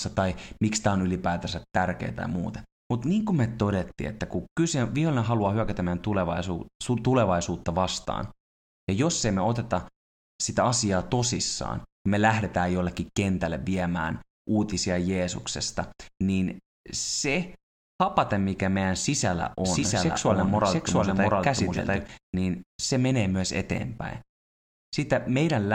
tai miksi tämä on ylipäätänsä tärkeää tai muuta. Mutta niin kuin me todettiin, että kun kyse, vihollinen haluaa hyökätä meidän tulevaisu, su, tulevaisuutta vastaan, ja jos emme oteta sitä asiaa tosissaan, me lähdetään jollekin kentälle viemään uutisia Jeesuksesta, niin se hapate, mikä meidän sisällä on, seksuaalinen moraalittomuus, jota ei ole käsitelty, niin se menee myös eteenpäin. Sitä meidän